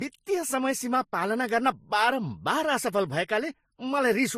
वित्तीय समयसीमा पालना गर्न बारम्बार असफल भएकाले मलाई रिस